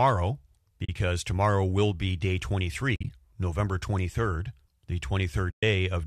tomorrow because tomorrow will be day 23, November 23rd, the 23rd day of